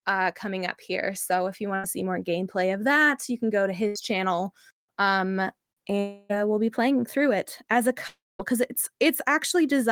uh, coming up here. So if you want to see more gameplay of that, you can go to his channel. Um, and uh, we'll be playing through it as a couple because it's it's actually